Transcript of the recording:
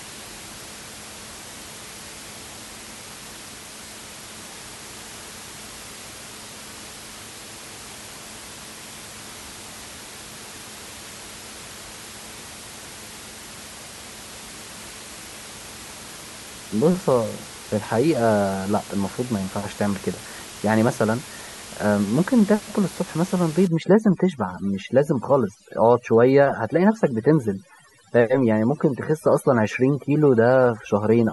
بص هو في الحقيقة لا المفروض ما ينفعش تعمل كده يعني مثلا آه، ممكن تاكل الصبح مثلا بيض مش لازم تشبع مش لازم خالص اقعد شوية هتلاقي نفسك بتنزل فاهم يعني ممكن تخس اصلا 20 كيلو ده في شهرين